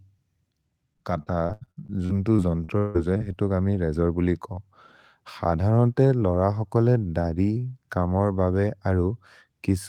कथ जुन्तु जन्त्र युजे हेतु गमि रेजोर् बुलि को। हधरन्ते लोर हकोले दरि कमोर् बबे अरु